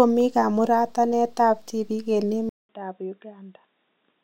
kamuratanet ab tibik en emet ab Uganda